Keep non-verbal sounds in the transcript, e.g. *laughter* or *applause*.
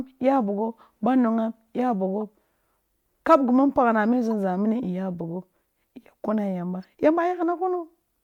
ya ɓugho, faniyam nya bugho, kam musam ya bugho, ban ogham ya bugho, kab gumu npakh ni a mi nzumza mini nya bugho *unintelligible* yammbba yakh nak uno.